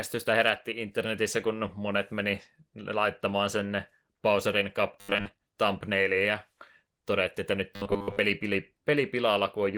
närkästystä herätti internetissä, kun monet meni laittamaan sen Bowserin Capturen thumbnailiin ja todettiin, että nyt on koko peli, peli, peli pilalla, kun on